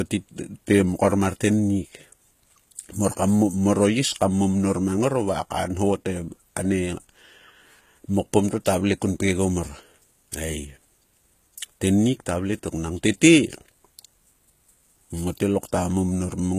mkor mar tennik. mor oyis kam mo mnor mang ngor va ka nho te ane mokpom to ta vle kun pgegom mor. Eii. tennik ta vle tok nang tete. ngote lokta momor mangngor.